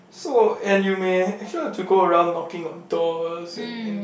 so and you may actually have to go around knocking on doors and and